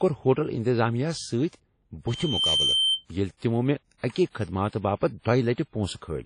کوٚر ہوٹٕل انتطامہس سۭتۍ بُتھہِ مقابلہٕ ییٚلہ تمو مےٚ اکے خدماتہٕ باپتھ دۄیہ لٹہ پونٛسہٕ كھٲلۍ ۔